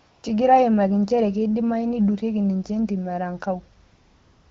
Kegirae aimaki njere keidimayu neiduraki ninye entim erankau